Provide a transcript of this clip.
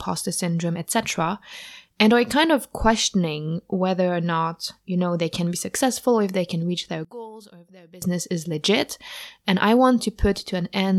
imposter syndrome, etc and are kind of questioning whether or not you know they can be successful if they can reach their goals or if their business is legit and i want to put to an end